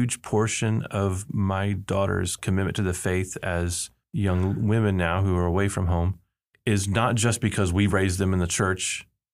portion of my daughter's commitment to the faith as young women now who are away from home is not just because we raised them in the church